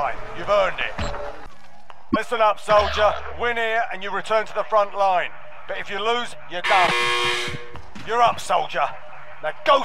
line. You've earned it. Listen up, soldier. Win here and you return to the front line. But if you lose, you're done. You're up, soldier. Now go